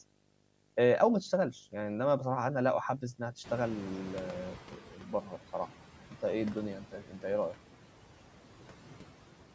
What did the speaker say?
آه، او ما تشتغلش يعني انما بصراحه انا لا احبذ انها تشتغل آه، بره بصراحه انت ايه الدنيا انت انت ايه رايك